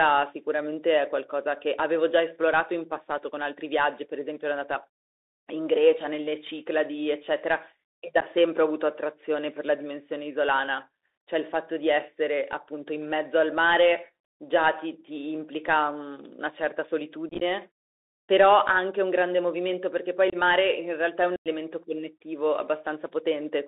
sicuramente è qualcosa che avevo già esplorato in passato con altri viaggi, per esempio ero andata in Grecia, nelle Cicladi, eccetera, e da sempre ho avuto attrazione per la dimensione isolana, cioè il fatto di essere appunto in mezzo al mare già ti, ti implica un- una certa solitudine, però ha anche un grande movimento perché poi mare in realtà è un elemento connettivo abbastanza potente,